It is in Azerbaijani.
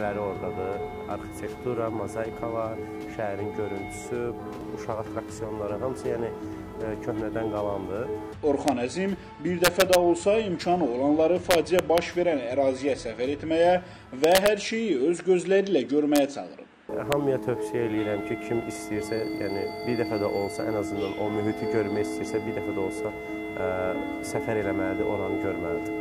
oradadır. Arxitektura, mozaikalar, şəhərin görüntüsü, uşaq attraksiyonları, hamısı yəni E, köhnədən qalandır. Orxan Əzim bir dəfə də olsa imkanı olanları faciə baş verən əraziyə səfər etməyə və hər şeyi öz gözləri ilə görməyə çağırıb. E, hamıya tövsiyə eləyirəm ki, kim istəyirsə, yəni bir dəfə də olsa ən azından o mühiti görmək istəyirsə, bir dəfə də olsa ə, e, səfər eləməlidir, oranı görməlidir.